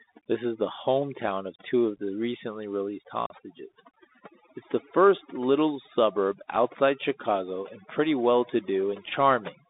This is the hometown of two of the recently released hostages. It's the first little suburb outside Chicago and pretty well to do and charming.